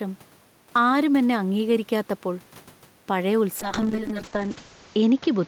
ആരും എന്നെ അംഗീകരിക്കാത്തപ്പോൾ പഴയ ഉത്സാഹം നിലനിർത്താൻ എനിക്ക്